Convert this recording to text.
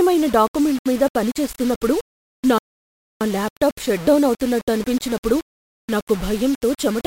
document మీద పని చేస్తున్నప్పుడు నా ల్యాప్టాప్ షట్ డౌన్ అవుతున్నట్టు అనిపించినప్పుడు నాకు భయంతో చెమటలు